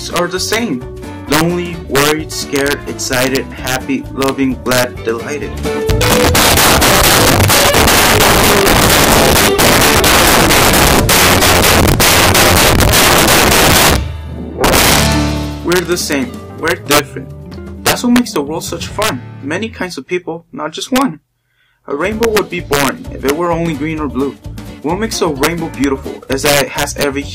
are the same lonely, worried, scared, excited, happy, loving, glad, delighted. We're the same, we're different. That's what makes the world such fun. Many kinds of people, not just one. A rainbow would be boring if it were only green or blue. What makes a rainbow beautiful is that it has every